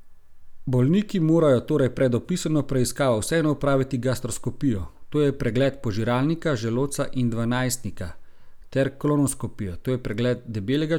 Bolniki morajo torej pred opisano preiskavo vseeno opraviti gastroskopijo, to je pregled požiralnika, želodca in dvanajstnika, ter kolonoskopijo, to je pregled debelega